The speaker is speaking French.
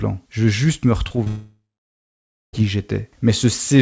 clan. Je veux juste me retrouver, qui j'étais. Mais ce séjour